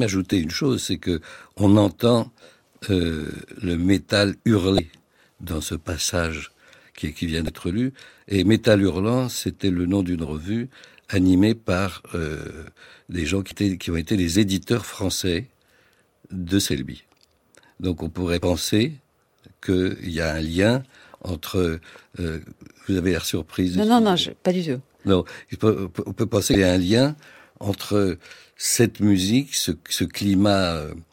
ajouter une chose, c'est que on entend euh, le métal hurler dans ce passage qui, qui vient d'être lu. Et Métal hurlant, c'était le nom d'une revue animée par euh, des gens qui étaient, qui ont été les éditeurs français de Selby. Donc on pourrait penser qu'il y a un lien entre. Euh, vous avez l'air surprise. Non, non, non, pas du tout. Non, on peut penser avait un lien entre cette musique, ce, climat euh,